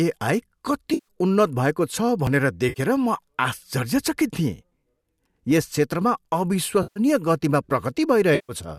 AI कति उन्नत भएको छ भनेर देखेर म आश्चर्यचकित थिएँ। यस क्षेत्रमा अविश्वसनीय गतिमा प्रगति भइरहेको छ।